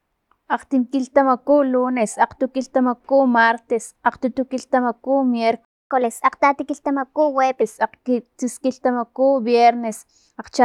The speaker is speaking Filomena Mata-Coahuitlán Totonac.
Akgtim kilhtamaku lunes, akgtu kilhtamaku martes, akgtutu kilhtamaku miercoles, akgtati kilhtamaku jueves, akgkittsis kilhtamaku viernes, akgchaxan